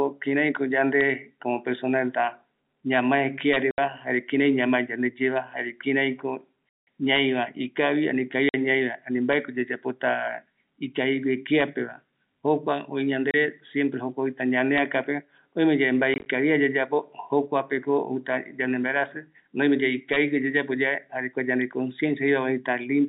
aguiyeara uaja